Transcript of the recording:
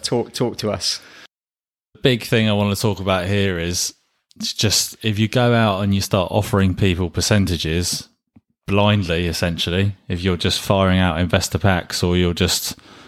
Talk talk to us. The big thing I want to talk about here is just if you go out and you start offering people percentages blindly, essentially, if you're just firing out investor packs or you're just